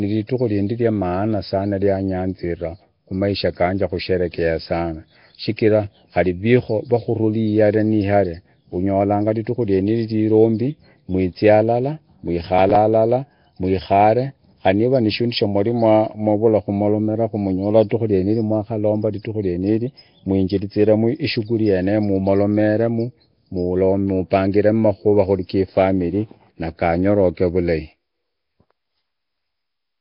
niridiku rinde vyamahana sana vyanyanzira mumahishi gange kusherekecha sana chigara kari aviko vakutuli ihare ni ihare unyora iridiku vyeniye vivombi mwizi alala mwikale alala mwikare kari niwa nikindu chamwavula komoromerako mnyo mwakaromba iriduku vyeniri mwingingirizimu ishughuli yeneye mumolomemu mubangeremu amakuvaa giramili manganyoroke. lidiku ryeniri uranyora mkaviku mpaka nizingoko mgoli ni vindu kure nivyabati, miguri imichele muguri izisoda mranyanya iridiku lyeniye msherejesha harara sasa niridiku rinde ryamahana sana, ryanyanzira mumalishagange kusherekcha sana, chigara kari aviko vakutuli ihare ni ihare ni ihare unyora iridiku ryeniye vivombi mwizi alala, mwikare elala, mwikare kari niwa nikindu chamwavula komeromeraku mnyola mwakaremba iriduku ryeniri mwinginzimu ishughuli yeneyo mumolomemi, mubangeremu amakuva gifamili manganyorake vulahi.